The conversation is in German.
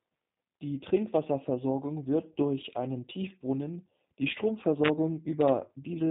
Die Trinkwasserversorgung wird durch einen Tiefbrunnen, die Stromversorgung über